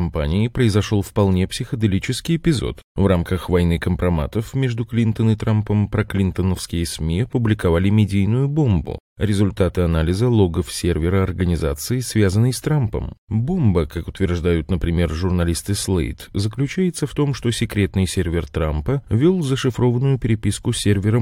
кампании произошел вполне психоделический эпизод. В рамках войны компроматов между Клинтон и Трампом проклинтоновские СМИ опубликовали медийную бомбу, Результаты анализа логов сервера организации, связанной с Трампом. Бомба, как утверждают, например, журналисты Slate, заключается в том, что секретный сервер Трампа вел зашифрованную переписку с сервером